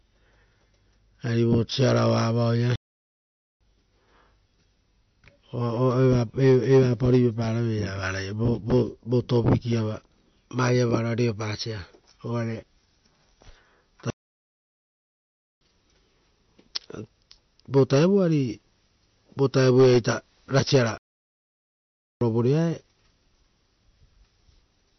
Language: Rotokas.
ari vo siara oa vaoia. Evapa ruipaparaveira ra vaiava ora reopasa. Uvare ari vovutaoiaita rasiara vorea